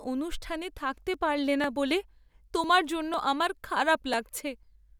অনুষ্ঠানে থাকতে পারলে না বলে তোমার জন্য আমার খারাপ লাগছে।